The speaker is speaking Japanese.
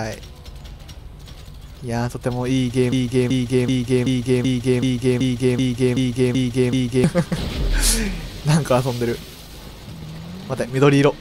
い。いやとてもいいゲーうん。なんか遊んでる。待って、緑色。